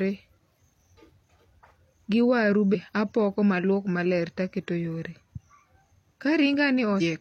gi waru apoko maluok maler taketo yore. Ka ringa ni osechiek